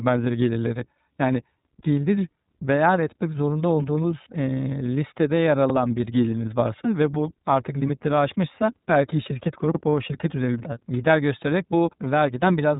benzeri gelirleri. Yani gelir beyan etmek zorunda olduğunuz e, listede yer alan bir geliriniz varsa ve bu artık limitleri aşmışsa belki şirket kurup o şirket üzerinden gider göstererek bu vergiden biraz